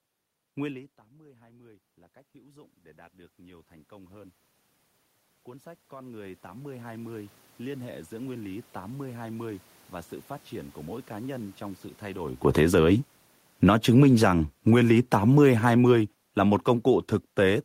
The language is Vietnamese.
Nguyên lý 80-20 là cách hữu dụng để đạt được nhiều thành công hơn. Cuốn sách Con người 80-20 liên hệ giữa nguyên lý 80-20 và sự phát triển của mỗi cá nhân trong sự thay đổi của thế giới. Nó chứng minh rằng nguyên lý 80-20 là một công cụ thực tế